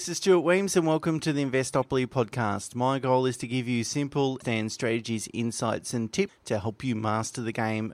is Stuart Wemyss, and welcome to the Investopoly podcast. My goal is to give you simple, understand strategies, insights, and tips to help you master the game